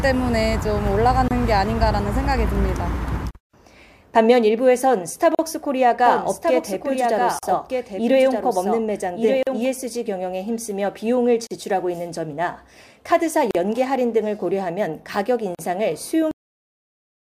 때문에 좀 올라가는 게 아닌가라는 생각이 듭니다. 반면 일부에선 스타벅스 코리아가 업계 대표주자로서 일회용컵 없는 매장 등 ESG 경영에 힘쓰며 비용을 지출하고 있는 점이나 카드사 연계 할인 등을 고려하면 가격 인상을 수용해야